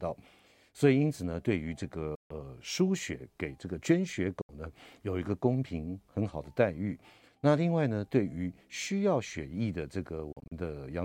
道。所以，因此呢，对于这个呃输血给这个捐血狗呢，有一个公平很好的待遇。那另外呢，对于需要血液的这个我们的养